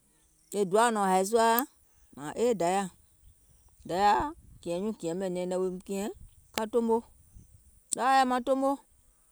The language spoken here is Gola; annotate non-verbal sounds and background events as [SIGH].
sèè doaȧ nɔ̀ŋ hàì sùà, mȧȧŋ ee dayȧ, kìɛ̀ŋ nyuùŋ kìɛŋ mɛ̀ wò yɛmɛ̀ nɛɛnɛŋ woim kiɛ̀ŋ ka tomo, [HESITATION] kɛɛ maŋ